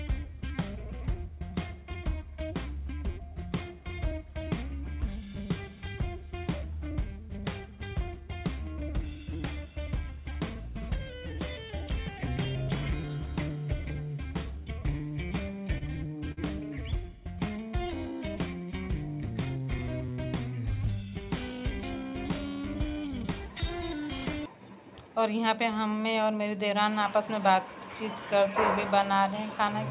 और यहाँ पे हमें और मेरे देवरान आपस में बातचीत करते हुए बना रहे हैं खाना